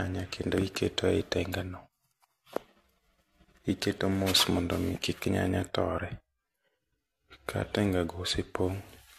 nyanya kendo iketoe tenga no iketo mos mondo mi kik nyanya tore. Ka tenga go osepong'